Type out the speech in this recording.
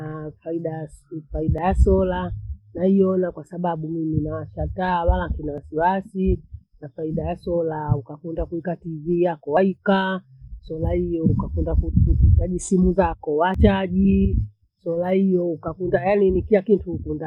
naa faida yasi faida ya sola naiona. Kwasababu mimi nawasha taa wala kina wasiwasi na faida ya sola ukahunda kuika Tv yako waikaa. Sola hiyo ukakunda ku- kuru kuchaji simu zako wachaji. Sola hiyo ukakuta yaani, ni kila kitu ukundacho